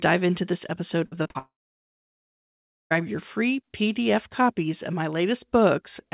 dive into this episode of the grab your free PDF copies of my latest books